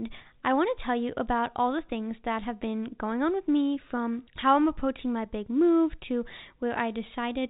I want to tell you about all the things that have been going on with me from how I'm approaching my big move to where I decided